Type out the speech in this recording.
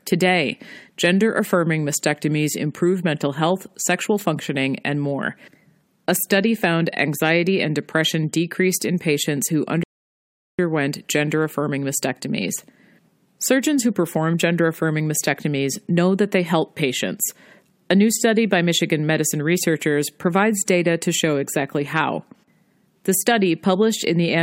Today, gender affirming mastectomies improve mental health, sexual functioning, and more. A study found anxiety and depression decreased in patients who underwent gender affirming mastectomies. Surgeons who perform gender affirming mastectomies know that they help patients. A new study by Michigan medicine researchers provides data to show exactly how. The study, published in the